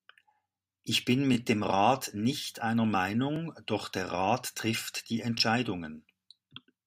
Ich bin mit dem Rat nicht einer Meinung, doch der Rat trifft die Entscheidungen.